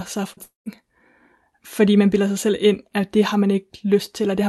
sig fra ting, fordi man bilder sig selv ind, at det har man ikke lyst til, eller det har